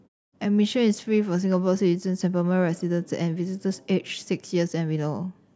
admission is free for Singapores citizens and permanent residents and visitors aged six years and below